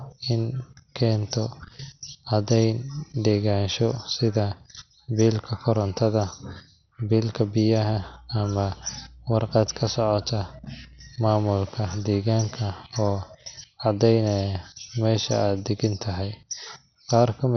inaad keento caddeyn deganaansho sida biilka korontada, biilka biyaha, ama warqad ka socota maamulka deegaanka oo cadeynaya meesha aad degan tahay. Qaar ka